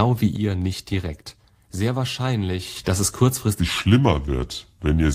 wie ihr nicht direkt. Sehr wahrscheinlich, dass es kurzfristig schlimmer wird, wenn ihr